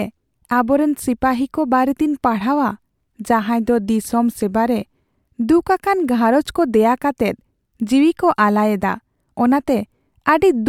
ᱟᱵᱚᱨᱮᱱ ᱥᱤᱯᱟᱹᱦᱤ ᱠᱚ ᱵᱟᱨᱮᱛᱤᱧ ᱯᱟᱲᱦᱟᱣᱟ ᱡᱟᱦᱟᱸᱭ ᱫᱚ ᱫᱤᱥᱚᱢ ᱥᱮᱵᱟᱨᱮ ᱫᱩᱠᱷᱟᱠᱟᱱ ᱜᱷᱟᱨᱚᱸᱡᱽ ᱠᱚ ᱫᱮᱭᱟ ᱠᱟᱛᱮᱫ ᱡᱤᱣᱤᱠᱚ ᱟᱞᱟᱭᱮᱫᱟ ᱚᱱᱟᱛᱮ ᱟᱹᱰᱤ